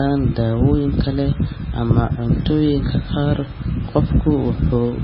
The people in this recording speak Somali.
karaan dawooyin kale ama cuntooyinka qaar. Qofku wuxuu